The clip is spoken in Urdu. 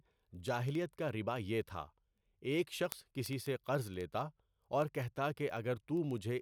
جاہلیت کا رِبا یہ تھا، ایک شخص کسی سے قرض لیتا اور کہتا کہ اگر تو مجھے